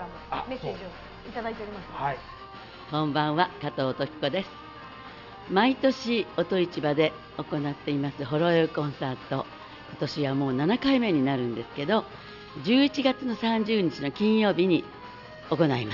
らもメッセージをいただいております、はい、こんばんは加藤時子です毎年音市場で行っていますほろ酔いコンサート今年はもう7回目になるんですけど11月の30日の金曜日に行いま